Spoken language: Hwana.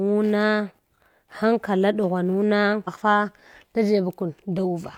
dadamangguna hankala ɗighwanuna fa da jeb kun dauva